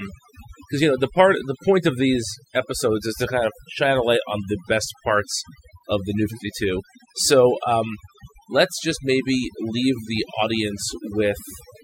because you know the part the point of these episodes is to kind of shine a light on the best parts of the new 52 so um let's just maybe leave the audience with